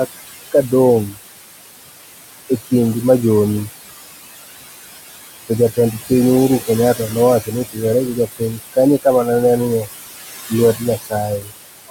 ka adong e kind majoni, to jatend piny Uhuru Kenyatta nowachoni eti weri gi jopiny kanyo ekama ne anenie lwet nyasaye,